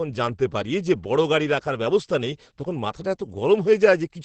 জানতে পারি যে বড় গাড়ি রাখার ব্যবস্থা নেই তখন মাথাটা এতো গরম হয়ে যায় যে কিছু